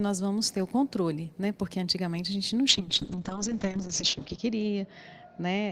nós vamos ter o controle, né? Porque antigamente a gente não tinha. Então os internos assistiam o que queria, né?